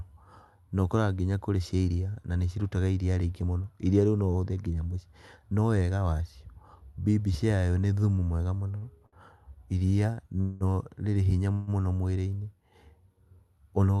na ũkoraga nginya kũrĩ cia iria na nĩcirutaga iria rĩingĩ mũno, iria rĩu noũhũthĩre nginya mũciĩ.No wega wacio bibi ciayo nĩ thumu mwega mũno, iria no nĩrĩ hinya mũno mwĩrĩ-inĩ, ona